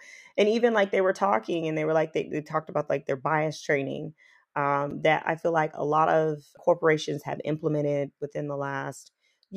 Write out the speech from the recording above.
and even like they were talking and they were like they, they talked about like their bias training um, that i feel like a lot of corporations have implemented within the last